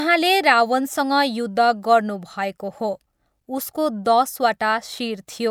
उहाँले रावणसँग युद्ध गर्नुभएको हो, उसको दसवटा शिर थियो।